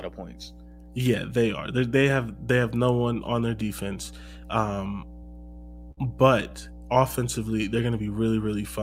of points. Yeah, they are. They, they have they have no one on their defense, um, but offensively they're gonna be really really